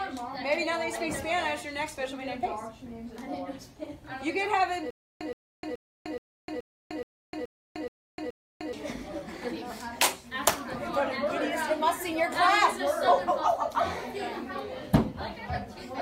my mom. Maybe now they speak Spanish. Your next special will be named Pace. You could have it Go to Gideon's in my senior class.